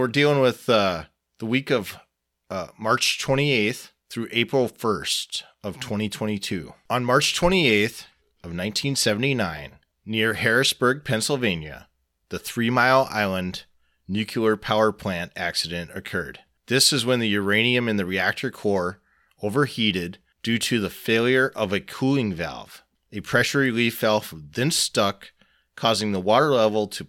we're dealing with uh, the week of uh, March 28th through April 1st of mm. 2022. On March 28th of 1979, near Harrisburg, Pennsylvania, the Three Mile Island nuclear power plant accident occurred. This is when the uranium in the reactor core overheated due to the failure of a cooling valve. A pressure relief valve then stuck, causing the water level to